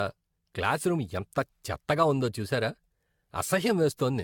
Classroom ఎంత చెత్తగా ఉందో చూశారా? అసహ్యం వేస్తోంది.